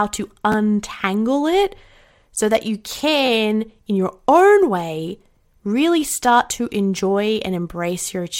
to untangle it so that you can, in your own way, really start to enjoy and embrace your